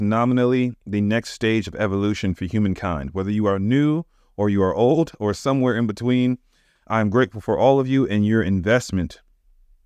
nominally the next stage of evolution for humankind. Whether you are new or you are old or somewhere in between, I'm grateful for all of you and your investment,